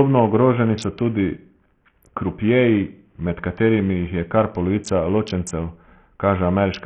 Podobno ogroženi so tudi krupjeji, med katerimi jih je kar polovica ločencev, kaže ameriška